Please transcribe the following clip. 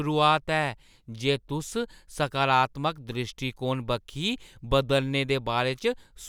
शुरुआत ऐ जे तुस सकारात्मक द्रिश्टीकोण बक्खी बदलने दे बारे च